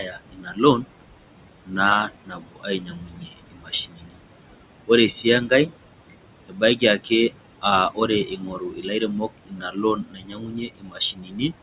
ina loon naa napuo ainyangunyie imashinini. ore sii enkae ebaiki naa ore eningoru ilairemok loon nainyangunyuie nena mashinini,